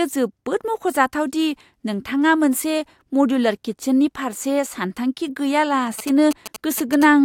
जोबोद मख'जाथाव दि नोंथाङा मोनसे मदुलार किचेननि फारसे सानथांखि गैयालासेनो गोसो गोनां